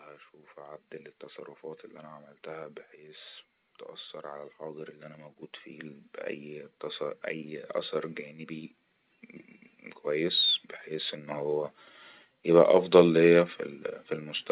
أشوف اعدل التصرفات اللي عملتها بها بحيث تؤثر على الحاضر اللموجود فيه بأي ـص أثر جانبي بحيث يكون أفضل ليا في المستقبل